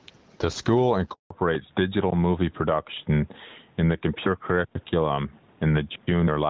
The school incorporates digital movie production in the computer curriculum in the junior